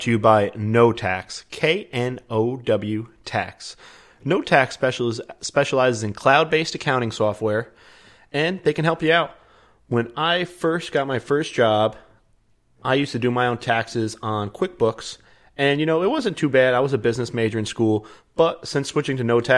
to you by No Tax, K N O W Tax. No Tax specializes in cloud based accounting software, and they can help you out. When I first got my first job, I used to do my own taxes on QuickBooks, and you know, it wasn't too bad. I was a business major in school, but since switching to No